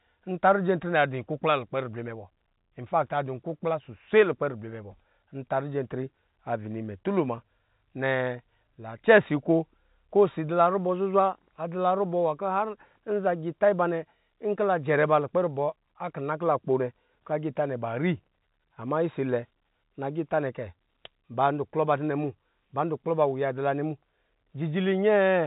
nta rije antri nɛ adɔn iku kpla lukpɛ ribli bɔ infakt a dɔn ikukpla suseyi lukpɛ ribli mɛ bɔ nnɛ la cɛ si ko kɔ si dɔ la rubɔ nwa zuzwa adula rubɔ har nwa kɔ nzagita ibanɛ, nkɔ la jɛrɛ ba lukpɛ rubɔ a kina kɔ la dɔ kpo nɛ ba ri ama isilɛ nɛ kɛ ba du klɔ ba tɔ nɛ mu ba du kplɔ ba wuya dɔ la nɛ mu. Jijili nyɛɛ